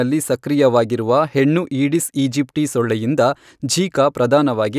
ಸಕ್ರಿಯವಾಗಿರುವ ಹೆಣ್ಣು Aedes aegypti ಸೊಳ್ಳೆಯಿಂದ Zika ಪ್ರಧಾನವಾಗಿ